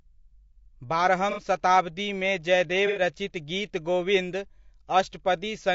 बारहम शताब्दीमे जयदेव रचित गीत गोविन्द अष्टपदी